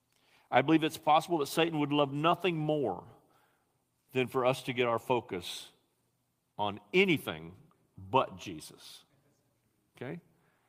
I believe it's possible that Satan would love nothing more than for us to get our focus on anything but Jesus. Okay?